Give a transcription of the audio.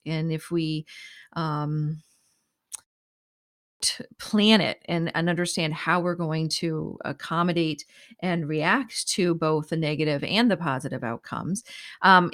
and if we um, don't plan it and, and understand how we're going to accommodate and react to both the negative and the positive outcomes, um,